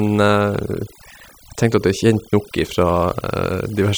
jeg tenkte at det er kjent nok ifra diverse